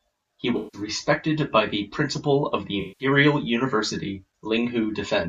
He respected by the principal of the imperial university Linghu Defen.